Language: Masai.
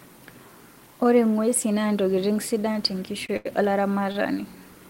ore nguesin na ntokitin sidan te nkishui olaramatani